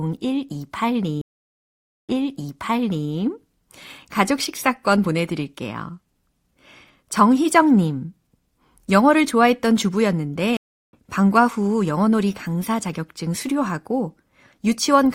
0128님. 가족 식사권 보내드릴게요. 정희정님. 영어를 좋아했던 주부였는데 방과 후 영어놀이 강사 자격증 수료하고 유치원